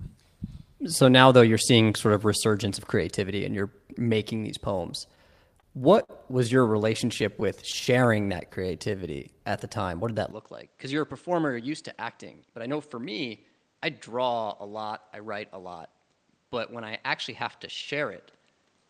So now, though, you're seeing sort of resurgence of creativity, and you're making these poems. What was your relationship with sharing that creativity at the time? What did that look like? Because you're a performer, you're used to acting. But I know for me, I draw a lot, I write a lot. But when I actually have to share it, I get